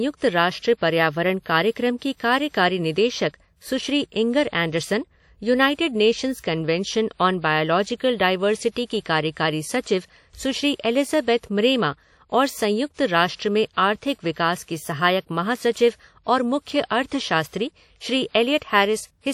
संयुक्त राष्ट्र पर्यावरण कार्यक्रम की कार्यकारी निदेशक Sushri Inger Andersen, United Nations Convention on Biological Diversity की कार्यकारी सचिव सुश्री एलिज़ाबेथ म्रेमा और संयुक्त राष्ट्र में आर्थिक विकास के सहायक महासचिव और मुख्य अर्थशास्त्री श्री इलिऑट हैरिस